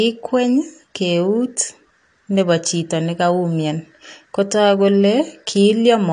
kakikweny keut nebo chito ne kaumian, kotok kole kiilyo